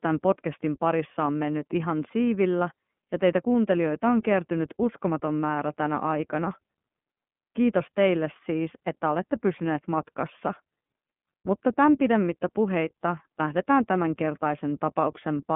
tämän podcastin parissa on mennyt ihan siivillä ja teitä kuuntelijoita on kertynyt uskomaton määrä tänä aikana. Kiitos teille siis, että olette pysyneet matkassa. Mutta tämän pidemmittä puheitta lähdetään tämänkertaisen tapauksen